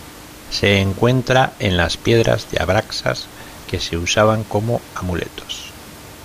Se encuentra en las piedras de abraxas que se usaban como amuletos.